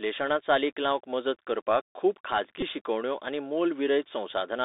विश्लेशणां चालीक लावंक मजत करपाक खूब खाजगी शिकवण्यो आनी मोलविरयत संसाधनां